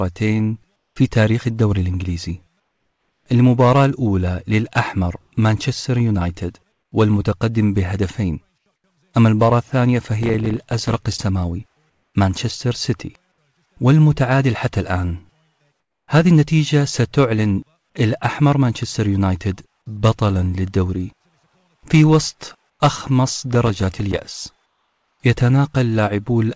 مباراتين في تاريخ الدوري الإنجليزي. المباراة الأولى للأحمر مانشستر يونايتد والمتقدم بهدفين. أما المباراة الثانية فهي للأزرق السماوي مانشستر سيتي والمتعادل حتى الآن. هذه النتيجة ستعلن الأحمر مانشستر يونايتد بطلا للدوري في وسط أخمص درجات اليأس. يتناقل لاعبو